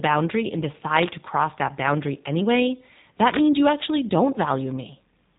boundary and decide to cross that boundary anyway, that means you actually don't value me.